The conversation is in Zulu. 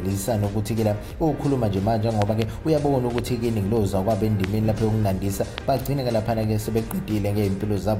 zedelisisane ukuthi-ke la ukhuluma nje manje ngoba-ke uyabona ukuthi-ke iningi loza kwabo endimeni lapho yokunandisa bagcine-ke laphana-ke sebeqedile ngey'mpilo zabo